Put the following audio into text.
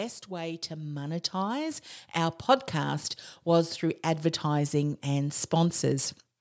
best way to monetize our podcast was through advertising and sponsors.